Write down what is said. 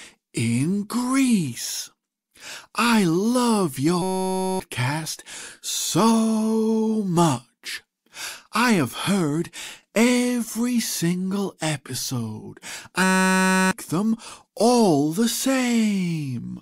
in Greece. I love your podcast so much. I have heard every single episode and them all the same.